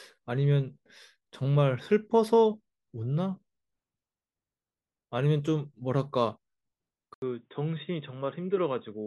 아니면 정말 슬퍼서 웃나? 아니면 좀 뭐랄까 그 정신이 정말 힘들어가지고